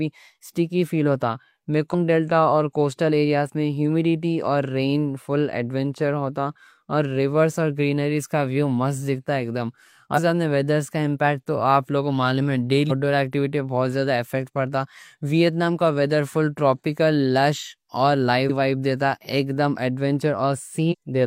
سٹیکی فیل ہوتا۔ میکونگ ڈیلٹا اور کوسٹل ایریاز میں ہمیڈیٹی اور رین فال ایڈونچر رہتا۔ اور ریورز اور گرینریز کا ویو مست دیکھتا، اکدم۔ کے ساتھ میں ویدر کا امپیکٹ تو آپ لوگوں کو معلوم ہے۔ اکدم ایڈونچر اور سینک کومبو دیتا۔ ویتنام کا ویدر فل ٹروپیکل، لش اور لائیولی وائب دیتا۔ اکدم ایڈونچر اور سینک